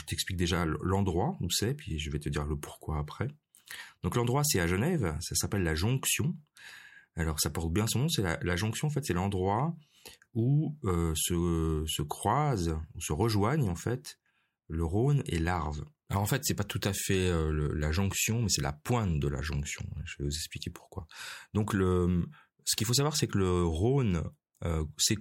je t'explique déjà l'endroit où c'est puis je vais te dire le pourquoi après. Donc l'endroit c'est à Genève, ça s'appelle la Jonction. Alors ça porte bien son nom, c'est la, Jonction en fait, c'est l'endroit où euh, se, se, croisent ou se rejoignent en fait le Rhône et l'Arve. Alors en fait, c'est pas tout à fait euh, la jonction, mais c'est la pointe de la jonction. Je vais vous expliquer pourquoi. Donc le, ce qu'il faut savoir, c'est que le Rhône euh,